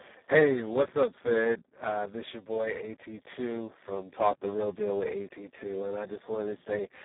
Hey, what's up, Ced? Uh, this your boy AT2 from Talk the Real Deal with AT2, and I just wanted to say